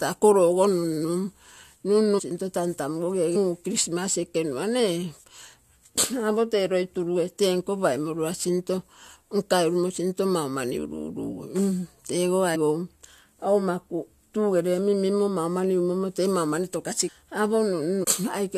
korogo nununun, nunnunmo tantamugogi egere muu christmas ekenua nee apo tee loi turage tee nko paimora sinto nkairamo sinto nunnungui mmm tego gou tugere omi mimmo maumani umommo tokasigai apo nunnun aikee